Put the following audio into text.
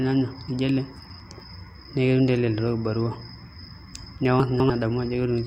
olornyanya lijio ele naa kelelek entumoto ekibarua neeku kanga's ninye adamu ajo ketumi